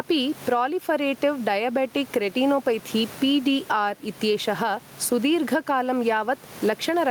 proliferative diabetic retinopathy PDR इत्येषः सुदीर्घकालं यावत् लक्षणरहितः